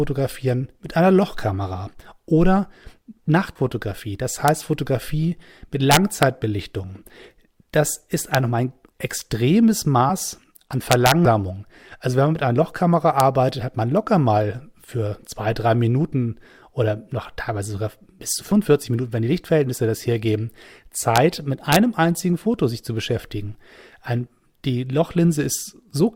Fotografieren mit einer Lochkamera oder Nachtfotografie, das heißt Fotografie mit Langzeitbelichtung das ist ein, ein extremes Maß an Verlangsamung. Also wenn man mit einer Lochkamera arbeitet, hat man locker mal für zwei, drei Minuten oder noch teilweise sogar bis zu 45 Minuten, wenn die Lichtverhältnisse das hergeben, Zeit, mit einem einzigen Foto sich zu beschäftigen. Ein, die Lochlinse ist so